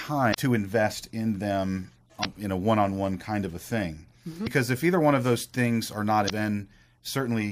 time to invest in them a in a one on one kind of a thing? Mm-hmm. because if either one of those things are not then certainly